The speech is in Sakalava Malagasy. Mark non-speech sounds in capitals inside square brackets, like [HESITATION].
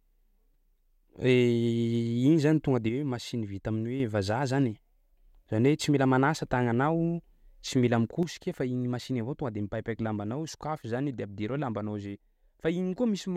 hoe [HESITATION] igny zany tonga de hoe machiny vita amin'ny hoe vazaha zany e, zany hoe tsy mila manasa tagnanao, tsy mikosoka fa igny machiny avao tonga de mipaipaiky lambanao, sokafy zany de ampidiro ao lambanao zay. Fa igny koa misy